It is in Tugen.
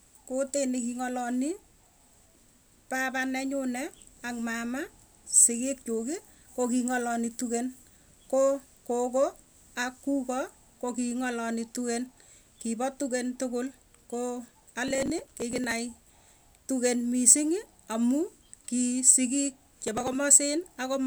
kutik ne king'ale papa nenyunee ak mama, sigikchukii koo kinang'alali tugen, koo kogoo ak kugoo, koo king'alali tugen kipa tugen tugul koo alen kiginai tugen missing'ii amuu kii sigik chepo kimasin ak